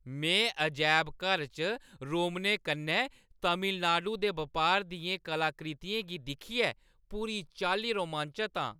में अजैबघर च रोमनें कन्नै तमिलनाडु दे बपार दियें कलाकृतियें गी दिक्खियै पूरी चाल्ली रोमांचत आं।